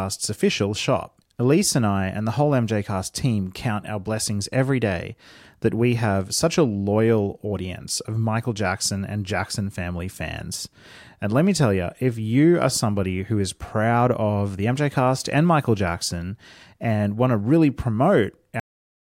Cast's official shop. Elise and I and the whole MJ Cast team count our blessings every day that we have such a loyal audience of Michael Jackson and Jackson family fans. And let me tell you, if you are somebody who is proud of the MJ Cast and Michael Jackson and want to really promote our